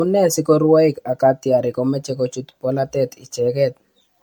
Amunee sikorwaik ak katyarik komechi kochut polatet icheket?